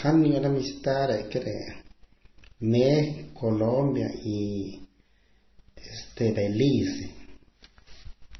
Han nib'anam visitar re' aka re' méxico colombia y belice.